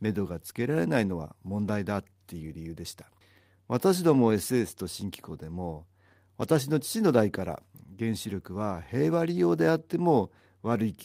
目処がつけられないのは問題だっていう理由でした私ども SS と新機構でも私の父の代から原子力は平和利用であっても悪い気